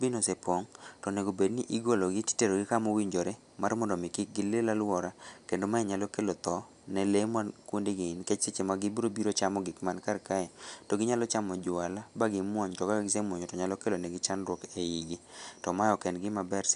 bin osepong to onegobedni igologi titerogi kamowinjore marmondomi kik gilil aluora kendo mae nyalokelo thoo ne lee man kwondegi nikech, seche ma gibirochamo gik mankarkae to ginyalochamo jwala ba gimuony to kagisemuonyo to nyalokelonegi chandruok e igi, to mae oken gimaber